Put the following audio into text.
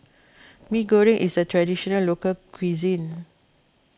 Mee Goreng is a Traditional Local Cuisine